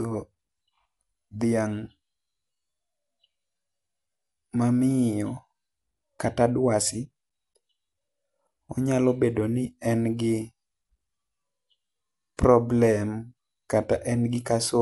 dhiang mamiyo kata dwasi onyalo bedo ni en gi problem kata